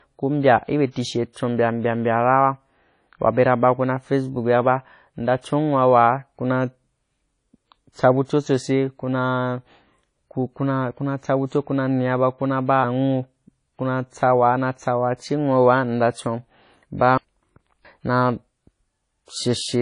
ku mbya ibe tishe mbya mbya-mbyara wa be ra ba ku ra faceboo yaba mnda chun nwua wei kuna tsa butso sose kuna ku kuna kuna tsa butso kuna niaba kuna baa nghu kuna tsa waana tsa waa chi nwuawaa mnda chon sheshe